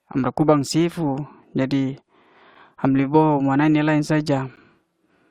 am'ra kubang sifu jadi am'li bo mo'nane lay saja